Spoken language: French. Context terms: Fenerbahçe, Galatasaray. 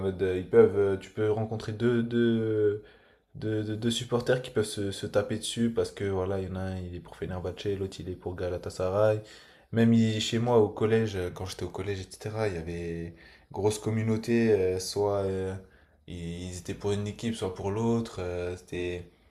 mode, euh, ils peuvent, euh, tu peux rencontrer deux, deux, de, de, de supporters qui peuvent se, se taper dessus parce que voilà, il y en a un, il est pour Fenerbahçe, l'autre il est pour Galatasaray. Même il- chez moi au collège, euh, quand j'étais au collège, etc., il y avait grosse communauté, euh, soit euh, ils ils étaient pour une équipe, soit pour l'autre. euh, c'était...